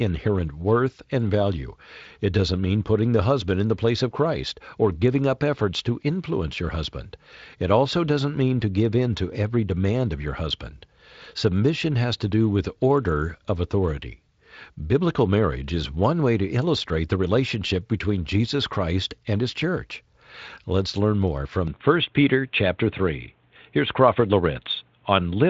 inherent worth and value. It doesn't mean putting the husband in the place of Christ or giving up efforts to influence your husband. It also doesn't mean to give in to every demand of your husband. Submission has to do with order of authority. Biblical marriage is one way to illustrate the relationship between Jesus Christ and his church. Let's learn more from 1 Peter chapter 3. Here's Crawford Loritts on